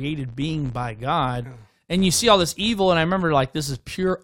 created being by God. Oh. And you see all this evil, and I remember like this is pure